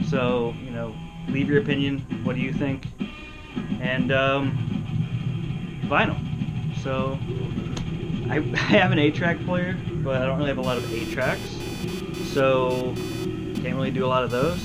So, you know, leave your opinion. What do you think? And, um, vinyl. So I, I have an 8 track player, but I don't really have a lot of 8 tracks. So can't really do a lot of those.